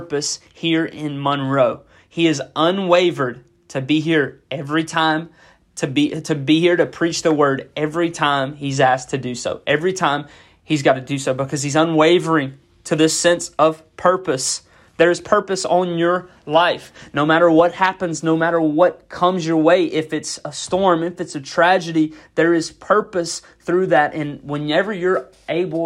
purpose here in Monroe. He is unwavered to be here every time to be to be here to preach the word every time he's asked to do so. Every time he's got to do so because he's unwavering to this sense of purpose. There is purpose on your life. No matter what happens, no matter what comes your way, if it's a storm, if it's a tragedy, there is purpose through that. And whenever you're able